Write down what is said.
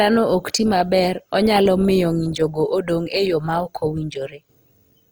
ok ti maber, onyalo miyo ng'injogo odong e yo ma ok owinjore.